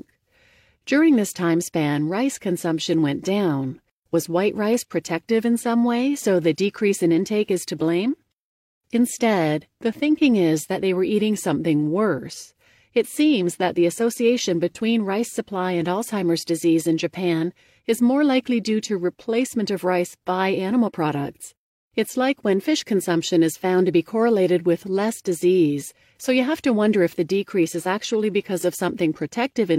During this time span, rice consumption went down. Was white rice protective in some way, so the decrease in intake is to blame? Instead, the thinking is that they were eating something worse. It seems that the association between rice supply and Alzheimer's disease in Japan is more likely due to replacement of rice by animal products. It's like when fish consumption is found to be correlated with less disease, so you have to wonder if the decrease is actually because of something protective in